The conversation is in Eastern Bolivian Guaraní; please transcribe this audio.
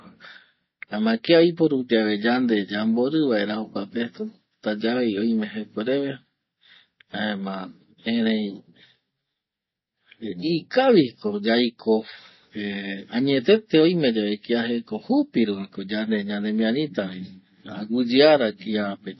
jaema kia oiporu yave yande yamborɨ vaera joko tekore täta yavai oime jekoreve jaema erëi ikaviko yaiko añetete oime yave kia jeko jupi rupiko yande ñanemiaritavi aguɨyearavi kiape